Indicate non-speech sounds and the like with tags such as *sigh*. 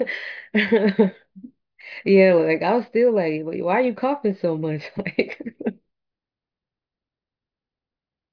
*laughs* yeah, like I was still like, "Why why are you coughing so much?" *laughs* Like